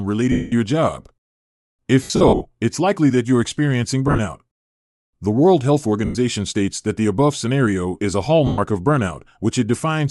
related your job? If so, it's likely that you're experiencing burnout. The World Health Organization states that the above scenario is a hallmark of burnout, which it defines